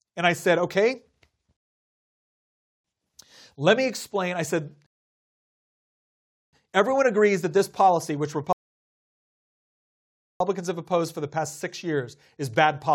and I said, okay, let me explain. I said, everyone agrees that this policy, which Republicans have opposed for the past six years, is bad